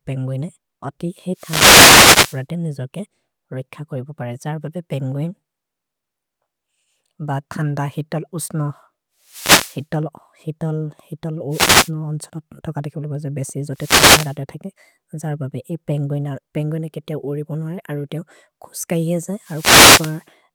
किनि हेते हिकिबोबरे। लिके त्रैनिन्ग्, एक्सेर्चिसे मनि कि त्रैनिन्ग्, त्रैनिन्ग् तु दैल्य् तु तो मिनुते करिबो लगे। नोले कते एकु हिकिबोबो नोले,